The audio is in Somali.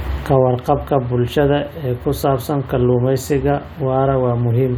Ka warqabka bulshada ee ku saabsan kalluumeysiga waara waa muhiim.